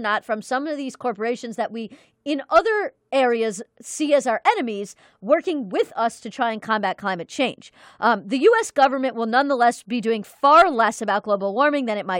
not, from some of these corporations that we in other areas see as our enemies, working with us to try and combat climate change. Um, the U.S. government will nonetheless be doing far less about global warming than it might